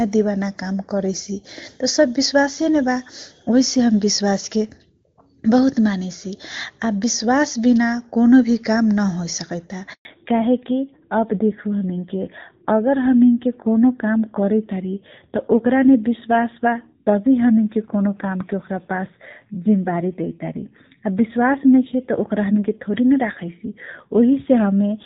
दिवाना काम करेसी सब विश्वास मे बा वही से हम विश्वास के बहुतमा मानसि या विश्वासबिना कनोभि काम न होइसकैता काहेकी अब देखु हामी के अगर हामी के कौनो काम करै तारी उक्रामे विश्वास बा तभी हामी के कौनो काम के जिम्मेवारी दे तारी विश्वास नैखेत ओकारा हमिङके थोरिन राखैसी ओही से हमे